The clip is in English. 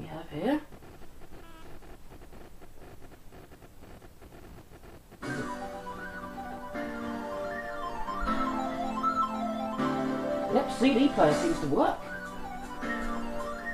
we have here. Yep, CD player seems to work.